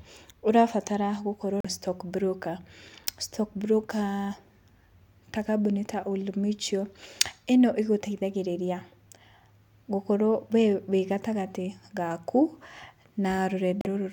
ũrabatara gũkorwo na stock broker. Stock broker ta kambũni ta Old Mutual, ĩno ĩgũteithagĩrĩria gũkorwo we wĩ gatagatĩ gaku na rũrenda rũrũ